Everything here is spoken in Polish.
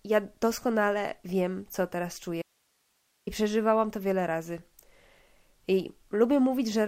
ja doskonale wiem, co teraz czujesz i przeżywałam to wiele razy. I lubię mówić, że